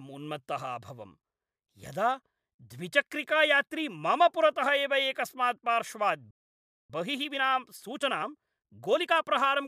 उन्मत्तः अभवम् यदा द्विचक्रिकायात्री मम पुरतः एव एकस्मात् पार्श्वात् बहिः विना सूचनां गोलिकाप्रहारं